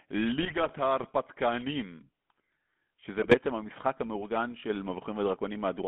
ליגת ההרפתקנים, שזה בעצם המשחק המאורגן של מבוכים ודרקונים מהדורה